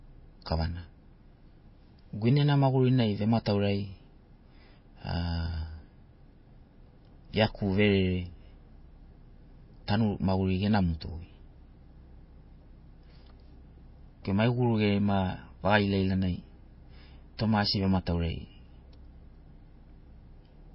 kavana guinena magurinai vemataurai a iaku verere tanu maguriri ge namoto goi okei mai guru geria ma vaga ilailanai toma asi vemataurai